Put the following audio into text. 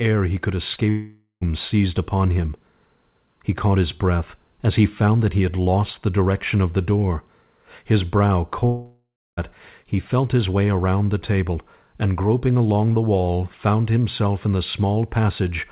ere he could escape room seized upon him. He caught his breath as he found that he had lost the direction of the door. His brow cold he felt his way around the table, and groping along the wall, found himself in the small passage